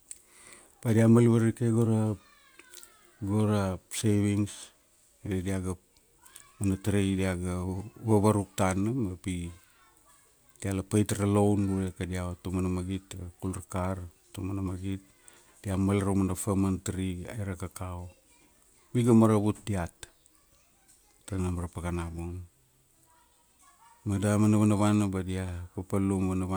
ba dia mal varike go ra, go ra savings, ni diaga, mana tarai diaga vavaruk tana ma pi, diala pait ra loan ure kadia taumana magit dara kul ra kar, taumana magit, dia mal ra umana famantri aira kakao, pi ga maravut diat tanam ra pakana bung. Ma damana vanavana ba dia, papalum vanavana